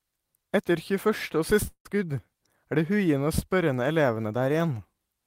Etter 21. og siste skudd er de huiende og spørrende elevene der igjen.